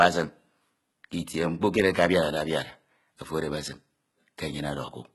esin ke itie mkpo kied eke abiarade biara ofo edep esin ke enyenede okuk.